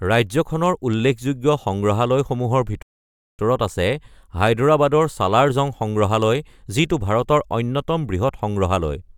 ৰাজ্যখনৰ উল্লেখযোগ্য সংগ্ৰহালয়সমূহৰ ভিতৰত আছে হায়দৰাবাদৰ ছালাৰ জং সংগ্ৰহালয়, যিটো ভাৰতৰ অন্যতম বৃহৎ সংগ্ৰহালয়।